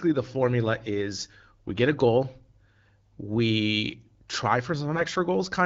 the formula is we get a goal, we try for some extra goals, kind